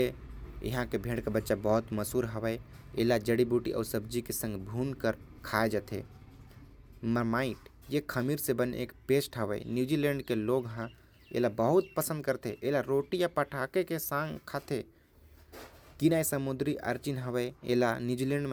खमीर के बनल पेस्ट होथे। जेके रोटी के साथ